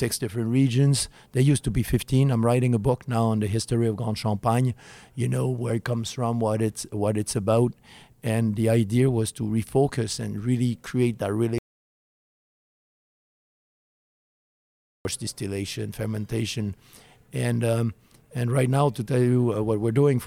six different regions. There used to be 15. I'm writing a book now on the history of Grand Champagne. You know where it comes from, what it's what it's about. And the idea was to refocus and really create that relationship course, distillation, fermentation. And um, and right now, to tell you uh, what we're doing, for